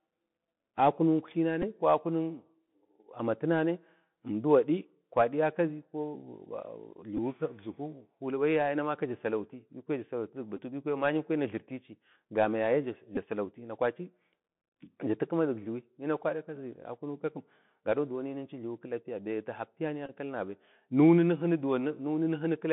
akunik uktlina ko akunik amatina əmdugadi ko jliwi kibzuku kulibai sai namaki ja salauti bikwa ma'yim kwaya na jlirtachi gama yayae ja salauti kwachi jati kakim gado diwon ninchu jliwi kiplapiya bai ta haptiya ankal nabai ni'unu ni hini diwon